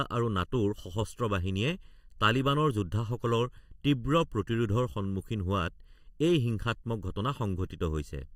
আৰু নাটোৰ সশস্ত্ৰ বাহিনীয়ে তালিবানৰ যোদ্ধাসকলৰ তীব্ৰ প্ৰতিৰোধৰ সন্মুখীন হোৱাত এই হিংসাত্মক ঘটনা সংঘটিত হৈছে।